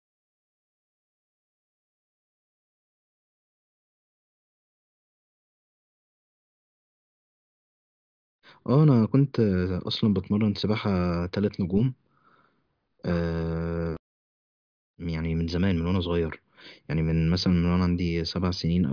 اه انا كنت آه، اصلا بتمرن سباحه تلات نجوم آه، يعني من زمان من وانا صغير يعني من مثلا من وانا عندي سبع سنين او